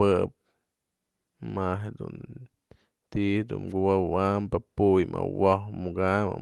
ma'a jedun ti'i dun mkuwopëwa'am pa'a puy mawo'ojmukam o